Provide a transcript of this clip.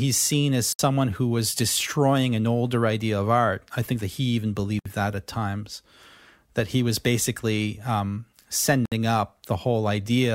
he's seen as someone who was destroying an older idea of art. I think that he even believed that at times, that he was basically um, sending up the whole idea